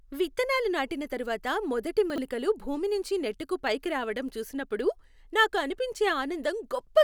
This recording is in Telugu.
విత్తనాలు నాటిన తర్వాత మొదటి మొలకలు భూమినుంచి నెట్టుకు పైకిరావటం చూసినప్పుడు నాకు అనిపించే ఆనందం గొప్పగా